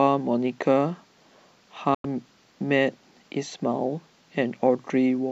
Huwa Monica Hamed Ismail and Audrey